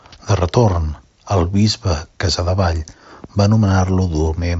De retorn, el bisbe Casadevall va nomenar-lo domer